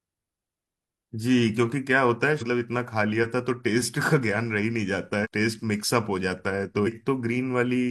जी क्योंकि क्या होता है मतलब इतना खा लिया था तो टेस्ट का ज्ञान रह ही नहीं जाता टेस्ट मिक्सअप हो जाता है तो एक तो ग्रीन वाली